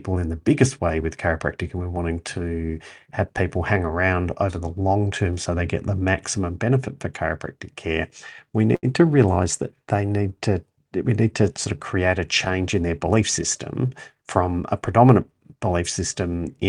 people in the biggest way with chiropractic and we're wanting to have people hang around over the long term so they get the maximum benefit for chiropractic care, we need to realize that they need to, we need to sort of create a change in their belief system from a predominant belief system